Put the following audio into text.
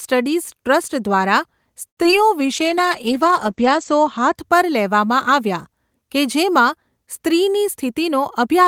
studies trust દ્વારા, સ્ત્રીઓ વિશેના એવા અભ્યાસો હાથ પર લેવામાં આવ્યા, કે જેમાં સ્ત્રીની સ્થિતિનો અભ્યાસ